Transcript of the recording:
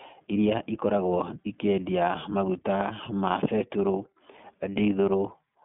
irĩa ikoragwo ikĩendia magũta ma betũrũ, ndithũrũ,